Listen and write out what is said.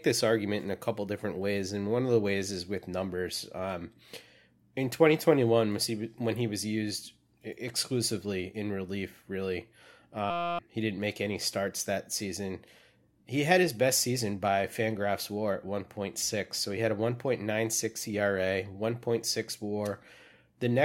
this argument in a couple different ways. And one of the ways is with numbers. Um, in 2021 was he when he was used exclusively in relief really um, he didn't make any starts that season he had his best season by fangraphs war at 1.6 so he had a 1.96 era 1.6 war the